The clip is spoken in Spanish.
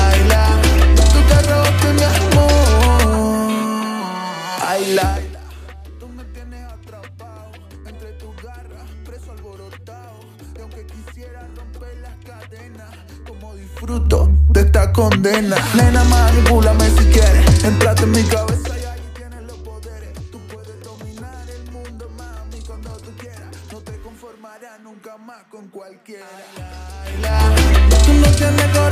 tienes atrapado entre tus garras, preso alborotado. Y aunque quisiera romper las cadenas, como disfruto de esta condena. Nena, manipúlame si quieres. Entrate en mi cabeza y ahí tienes los poderes. Tú puedes dominar el mundo, mami, cuando tú quieras. No te conformarás nunca más con cualquiera. Ay, Tú no tienes